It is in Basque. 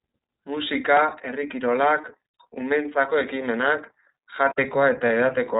Musika, herri kirolak, umeentzako ekimenak, jatekoa eta edatekoa...